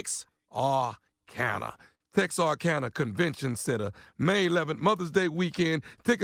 Texarkana. Texarkana Convention Center, May 11th, Mother's Day weekend. Tickets